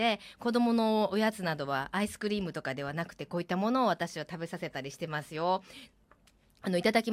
で、子供のおやつなどはアイスクリームとかではなくて、こういったものを私は食べさせたりしてますよ。あの、いただき